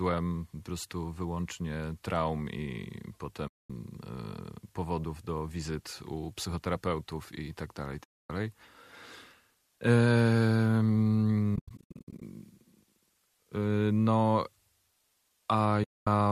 źródłem po prostu wyłącznie traum i potem e, powodów do wizyt u psychoterapeutów i tak dalej, i dalej. No, a ja